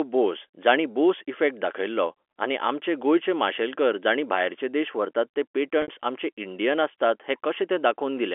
बोस जाणीं बोस इफेक्ट दाखयल्लो आनी आमचे गोंयचे माशेलकर जाणीं भायरचे देश व्हरतात ते patents आमचे इंडियन आसतात हें कशें तें दाखोवन दिलें,